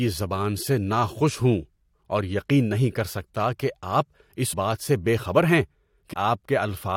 کی زبان سے ناخوش ہوں اور یقین نہیں کر سکتا کہ آپ اس بات سے بے خبر ہیں کہ آپ کے الفاظ